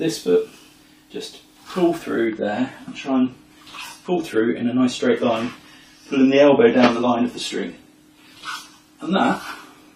this foot just pull through there and try and pull through in a nice straight line, pulling the elbow down the line of the string. And that,